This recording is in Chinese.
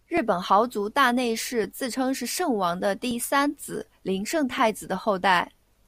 日本豪族大内氏自称是圣王的第三子琳圣太子的后代。